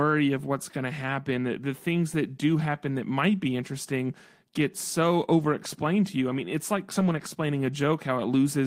worry of what's going to happen. The, the, things that do happen that might be interesting get so over explained to you. I mean, it's like someone explaining a joke how it loses